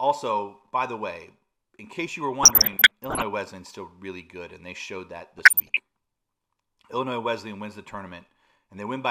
also, by the way, in case you were wondering, Illinois Wesleyan's still really good, and they showed that this week. Illinois Wesleyan wins the tournament, and they win by